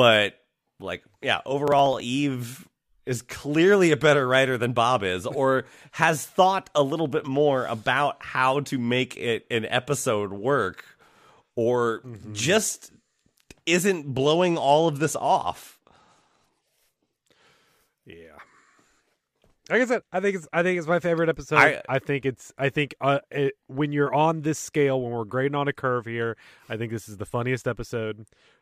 But like, yeah, overall, Eve is clearly a better writer than Bob is, or has thought a little bit more about how to make it an episode work, or mm-hmm. just isn't blowing all of this off. Like I said, I think it's I think it's my favorite episode. I, I think it's I think uh, it, when you're on this scale, when we're grading on a curve here, I think this is the funniest episode